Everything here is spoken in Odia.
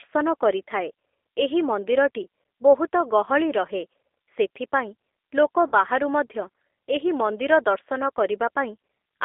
ଦର୍ଶନ କରିଥାଏ । ଏହି ମନ୍ଦିରଟି ବହୁତ ଗହଳି ରହେ, ସେଥିପାଇଁ ଲୋକ ବାହାରୁ ମଧ୍ୟ ଏହି ମନ୍ଦିର ଦର୍ଶନ କରିବା ପାଇଁ